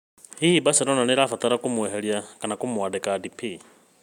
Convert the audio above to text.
Hihi Barcelona nĩ marabatara kũmweheria kana kũmwandĩka Depay?